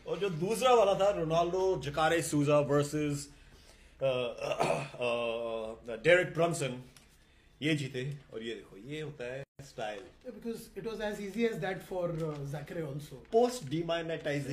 और जो दूसरा वाला था रोनाल्डो जकारे सूजा वर्सेस डेरिक ब्रमसन ये जीते और ये देखो ये होता है style because it was as easy as that for जैकरे आल्सो पोस्ट डिमोनेटाइजेशन